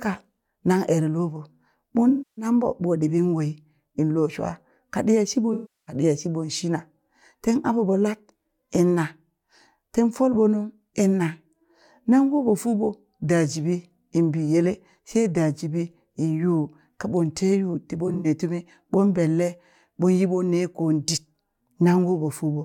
na ere loɓo, ɓon ɓo ɓo ɗibin wai lo shwa ka ɗiya shiɓoyo ɗiya shiɓoyon shina tin aɓa ɓo lat inna tin folɓo nung inna, nan woɓo fuɓo da jibi in biyele she da jibi in yuu kaɓon tee yuu tiɓonne tumi ɓon belle ɓon yiɓon ne kon dit nan woɓo fuɓo